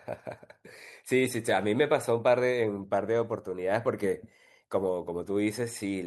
Sí, sí, sí, a mí me pasó un par de, en un par de oportunidades porque, como, como tú dices, sí,